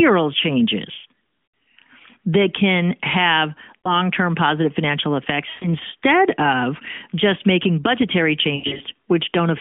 changes that can have long term positive financial effects instead of just making budgetary changes which don't